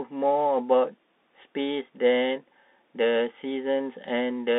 more about space than the seasons and